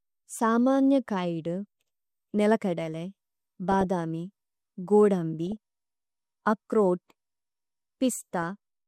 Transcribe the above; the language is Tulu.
സാമാണയ കായഡി നിലകഡലഇ ബാദാമി ഗഓഡമഭി അപ్രഓതി